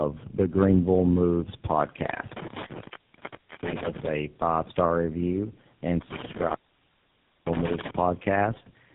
of the Greenville Moves podcast. a five star review and podcast,